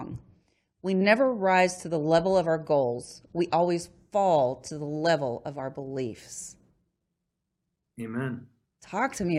We never rise to the level of our goals, we always fall to the level of our beliefs. Amen. Talk to me